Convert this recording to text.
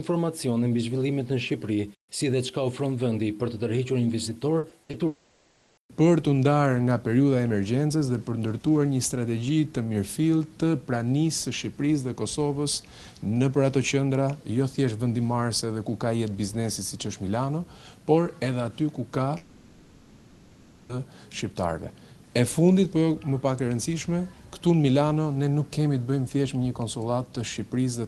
informacion në mbi në Shqipëri, si dhe qka ofron vëndi për të tërhequr investitor e për të ndarë nga periuda emergjensës dhe për ndërtuar një strategji të mirëfil të pranisë së Shqipërisë dhe Kosovës në për ato qëndra, jo thjesht vendimarse dhe ku ka jetë biznesi si që është Milano, por edhe aty ku ka të Shqiptarve. E fundit, për po jo më pak e rëndësishme, këtu në Milano ne nuk kemi të bëjmë thjesht me një konsulat të Shqipërisë dhe